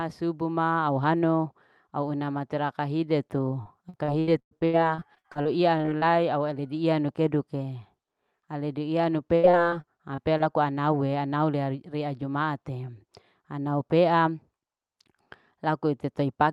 subu ma au hano au una mate lakahido. lakahido tu pea kalu ina anu lae au uwe iya nikeduke aledi ia inu pea laku anau ria jumaate anau pea laku iteteu pake